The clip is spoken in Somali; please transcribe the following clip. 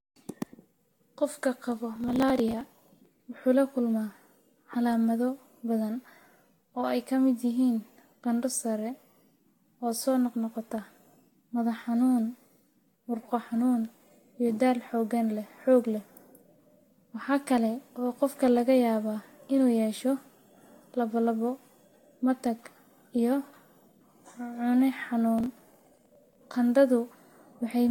Qofka qabo malaria wuxuu la kulmaa calaamado badan oo ay ka mid yihiin qandho sare oo soo noqnoqota, madax xanuun, murqo xanuun, iyo daal xoog leh. Waxa kale oo qofka laga yaabaa inuu yeesho lalabbo, matag, iyo cune xanuun. Qandhadu waxay